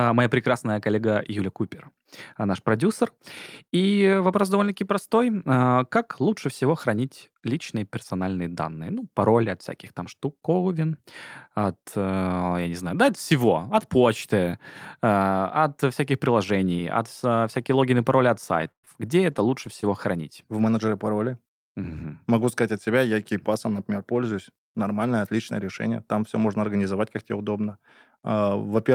моя прекрасная коллега Юля Купер. А, наш продюсер. И вопрос довольно-таки простой. А, как лучше всего хранить личные персональные данные? Ну, пароли от всяких там штуковин, от, э, я не знаю, да, от всего. От почты, э, от всяких приложений, от всяких логин и пароли от сайтов. Где это лучше всего хранить? В менеджере пароли. Угу. Могу сказать от себя, я кейпасом, например, пользуюсь. Нормальное, отличное решение. Там все можно организовать, как тебе удобно. А, во-первых,